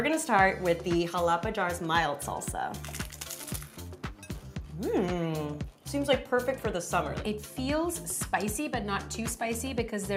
gonna start with the Jalapa Jars mild salsa seems like perfect for the summer. It feels spicy, but not too spicy because there